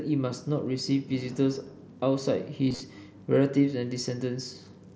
it must not receive visitors outside his relative and descendants